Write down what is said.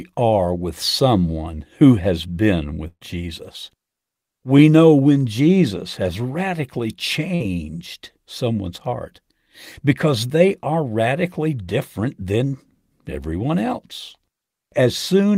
are with someone who has been with Jesus. We know when Jesus has radically changed someone's heart because they are radically different than everyone else. As soon